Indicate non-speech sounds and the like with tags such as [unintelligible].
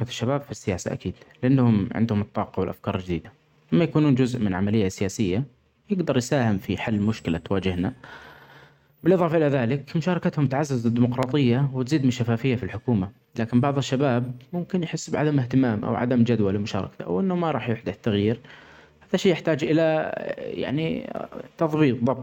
الشباب في السياسه اكيد لانهم عندهم الطاقه والافكار جديده اما يكونوا جزء من عمليه سياسيه يقدر يساهم في حل مشكله تواجههنا بالاضافه الي ذلك مشاركتهم تعزز الديمقراطيه وتزيد من الشفافيه في الحكومه لكن بعض الشباب ممكن يحس بعدم اهتمام او عدم جدوي لمشاركته وانه ما راح [unintelligible] التغيير فشئ يحتاج الي [hesitation] يعني [hesitation] تظبيط ضبط